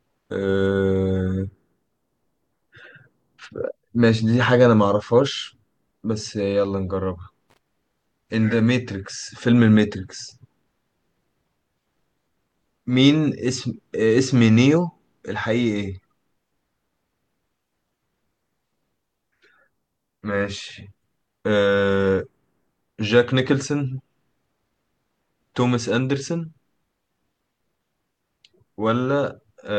آه... ماشي دي حاجة أنا معرفهاش بس يلا نجرب ان ذا ماتريكس فيلم الماتريكس مين اسم آه، اسم نيو الحقيقي ايه ماشي أه... جاك نيكلسون توماس اندرسون ولا